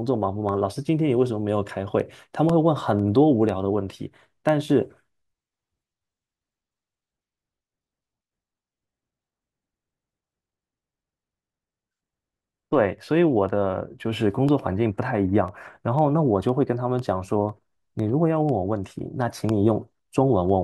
作忙不忙？老师今天你为什么没有开会？他们会问很多无聊的问题，但是对，所以我的就是工作环境不太一样，然后那我就会跟他们讲说，你如果要问我问题，那请你用中文问